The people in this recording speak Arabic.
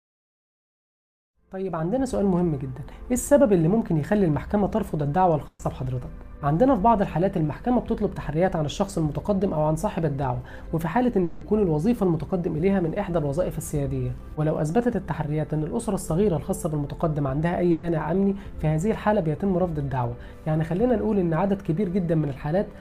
طيب عندنا سؤال مهم جدا ايه السبب اللي ممكن يخلي المحكمه ترفض الدعوه الخاصه بحضرتك عندنا في بعض الحالات المحكمه بتطلب تحريات عن الشخص المتقدم او عن صاحب الدعوه وفي حاله ان بيكون الوظيفه المتقدم اليها من احدى الوظائف السياديه ولو اثبتت التحريات ان الاسره الصغيره الخاصه بالمتقدم عندها اي مانع امني في هذه الحاله بيتم رفض الدعوه يعني خلينا نقول ان عدد كبير جدا من الحالات